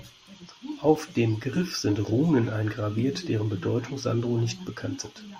Auf dem Griff sind Runen eingraviert, deren Bedeutung Sandro nicht bekannt sind.